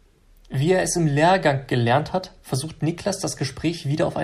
Wie er es im Lehrgang gelernt hat, versucht Niklas das Gespräch wieder auf